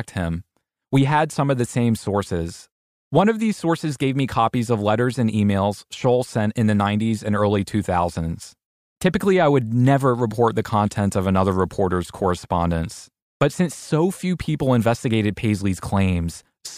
him. We had some of the same sources. One of these sources gave me copies of letters and emails Scholl sent in the 90s and early 2000s. Typically, I would never report the content of another reporter's correspondence. But since so few people investigated Paisley's claims, so